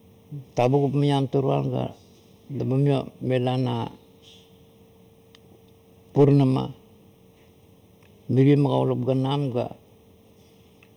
tavup maiam toruan ga leba mela na puraina mirie magaulap ganam ga